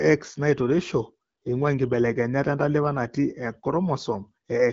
X naitoreisho eing'ua inkibelekenyat entalipa natii enchromosome e